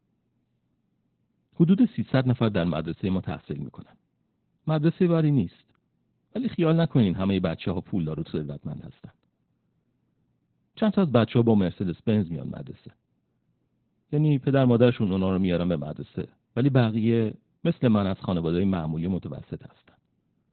حدود 300 نفر در مدرسه ما تحصیل میکنن مدرسه بدی نیست ولی خیال نکنین همه بچه ها پولدار و ثروتمند هستن چند تا از بچه ها با مرسدس بنز میان مدرسه یعنی پدر مادرشون اونا رو میارن به مدرسه ولی بقیه مثل من از خانواده معمولی متوسط هستن.